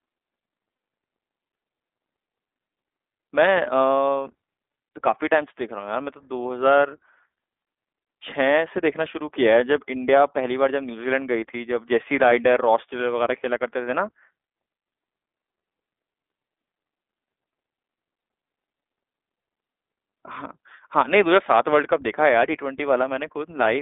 मैं अ, तो काफी टाइम से देख रहा हूँ यार मैं तो 2006 से देखना शुरू किया है जब इंडिया पहली बार जब न्यूजीलैंड गई थी जब जेसी राइडर रॉस टेलर वगैरह खेला करते थे ना हाँ हाँ नहीं 2007 वर्ल्ड कप देखा है यार टी ट्वेंटी वाला मैंने खुद लाइव